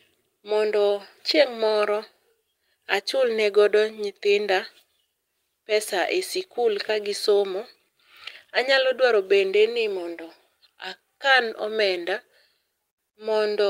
mondo chieng moro achulne godo nyithinda pesa e sikul ka gisomo, anyalo dwaro bende ni akan omenda mondo